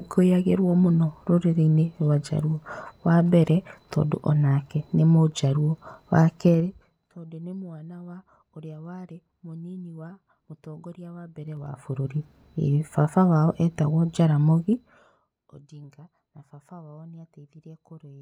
ũkũngũyagĩrwo mũno rũrĩrĩinĩ rwa Jaluo wambere tondũ onake nĩ mũjaruo, wakerĩ tondũ nĩ mwana wa ũrĩa warĩ mũnini wa mũtongoria wa mbere wa bũrũri baba wao etagwo Jaramogi Odinga na baba wao nĩateithirĩirie kũrũĩrĩra